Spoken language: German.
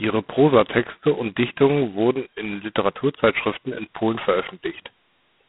Ihre Prosatexte und Dichtungen wurden in Literaturzeitschriften in Polen veröffentlicht.